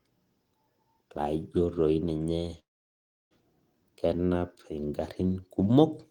laijo tiinye kenap ngarin kumok